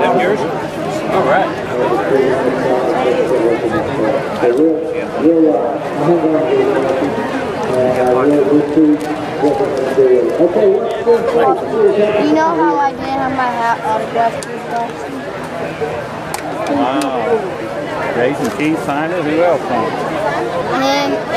yours? All right. Yeah. You know how I didn't have my hat on Buster's Wow. Jason Key signed it. Who else signed it? And